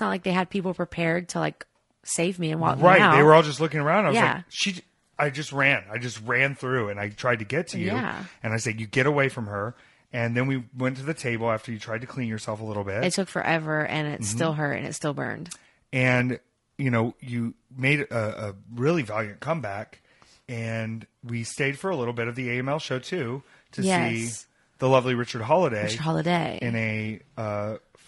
not like they had people prepared to like save me and walk right. me out. Right. They were all just looking around. I was yeah. like, she I just ran. I just ran through and I tried to get to you. Yeah. And I said, You get away from her. And then we went to the table after you tried to clean yourself a little bit. It took forever and it mm-hmm. still hurt and it still burned. And, you know, you made a, a really valiant comeback. And we stayed for a little bit of the AML show too to yes. see the lovely Richard Holliday. Richard Holliday. In a uh,